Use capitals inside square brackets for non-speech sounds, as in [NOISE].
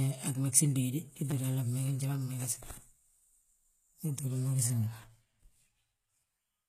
gimegesim béede, ii ttúur njali ma bimegesbi [UNINTELLIGIBLE]